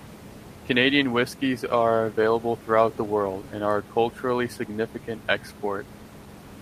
Canadian whiskies are available throughout the world and are a culturally significant export.